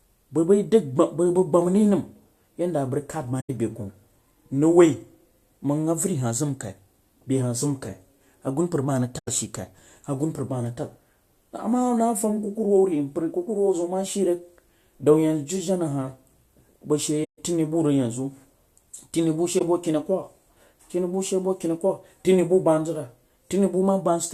bərəg dəg gbama a ba rəg kad more be koh bərəs wui mang auri hah rag tag ashi kai. A ma nəng ma fam kuku hurhwori kukuhwao ba hah ma shirəg dau yanzu jena ha bə she tinibu rəg yanzu tinibu she bo kini a kwagha tinibu she bo kini a kwagh tinibu ba zara? Tinibu ma ban state